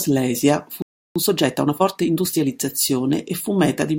Slesia fu soggetta ad una forte industrializzazione e fu meta di